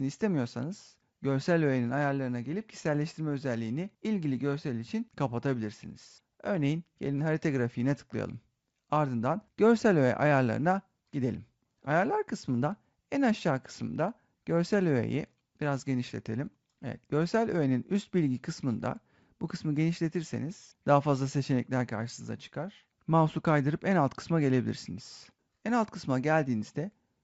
istemiyorsanız görsel öğenin ayarlarına gelip kişiselleştirme özelliğini ilgili görsel için kapatabilirsiniz. Örneğin gelin harita grafiğine tıklayalım. Ardından görsel öğe ayarlarına gidelim. Ayarlar kısmında en aşağı kısımda görsel öğeyi biraz genişletelim. Evet, görsel öğenin üst bilgi kısmında bu kısmı genişletirseniz daha fazla seçenekler karşınıza çıkar. Mouse'u kaydırıp en alt kısma gelebilirsiniz. En alt kısma geldiğinizde